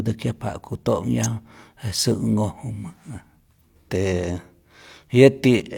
jamkätäjkyajpa ja'ku to'nhyaju je sä'nhojmä, este yäti